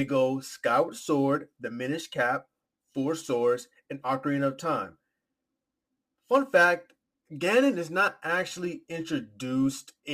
go Skyward Sword, The Minish Cap, Four Swords, and Ocarina of Time. Fun fact, Ganon is not actually introduced